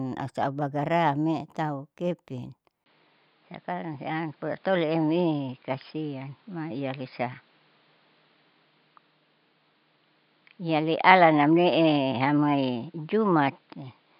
asa au bagara meetau aukepin sakarang sian poatau lem i kasian maihalisa. Iyali alanamee'e hamai jumati